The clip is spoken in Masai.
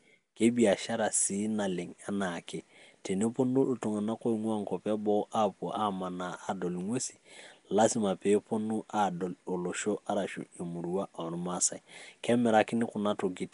ke biashara sii naleng' enaa ake teneponu iltung'anak oing'ua nkuapi e boo apou amanaa adol ng'uesi lazima pee eponu adol olosho arashu emurua ormaasai. Kemirakini kuna tokitin